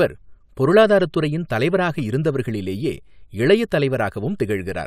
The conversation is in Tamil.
இவர் பொருளாதாரத் துறையின் தலைவராக இருந்தவர்களிலேயே இளைய தலைவராகவும் திகழ்கிறார்.